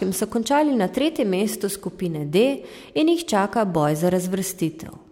so končali na tretjem mestu skupine D in jih čaka boj za razvrstitev.